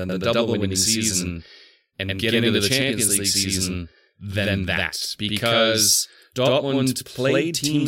and the double winning season and getting to the Champions League season than that because Dortmund played teams